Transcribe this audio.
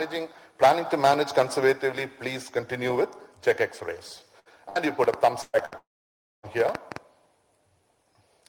managing, planning to manage conservatively, please continue with check x-rays and you put a thumb spica here.